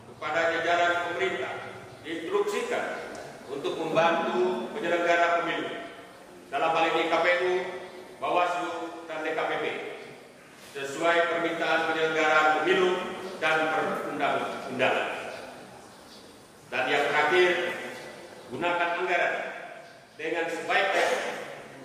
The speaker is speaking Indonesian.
Kepada jajaran pemerintah, diinstruksikan untuk membantu penyelenggara pemilu dalam hal ini KPU, Bawaslu, dan DKPP sesuai permintaan penyelenggara pemilu dan perundang-undangan. Dan yang terakhir, gunakan anggaran dengan sebaiknya